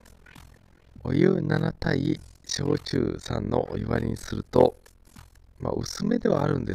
お湯7対焼酎さんのお湯割りにすると、まあ、薄めではあるんで